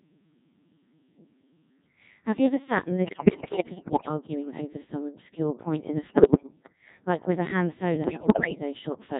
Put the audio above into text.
Have you ever sat and listened to two people arguing over some obscure point in a film, like whether Han Solo or Greedo shot